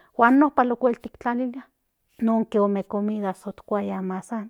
Huan nompal okuel tiktlalilia nonke ome comida okuaya antes.